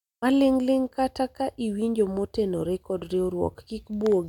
maling'ling kata ka iwinjo motenore kod riwruok kik buogi